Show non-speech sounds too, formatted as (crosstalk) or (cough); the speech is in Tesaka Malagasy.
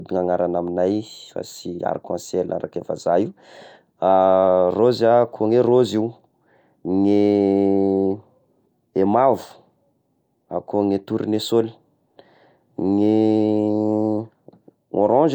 ny agnarany amignay fa sy arc en ciel araky avazahy, (hesitation) rose ah koa eh rouge io, ny i mavo akoa ny tornesôly, ny orange